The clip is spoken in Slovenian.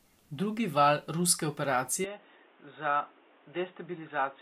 Drugi val ruske operacije za destabilizacijo